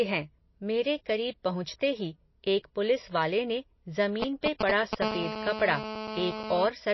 हैं, मेरे करीब पहुंचते ही, एक पुलिस वाले ने, ज़मीन पे पड़ा सफेद कपड़ा, एक और